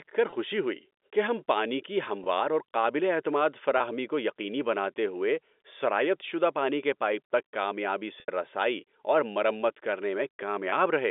کر خوشی ہوئی کہ ہم پانی کی ہموار اور قابل اعتماد فراہمی کو یقینی بناتے ہوئے سرایت شدہ پانی کے پائپ تک کامیابی رسائی اور مرمت کرنے میں کامیاب رہے۔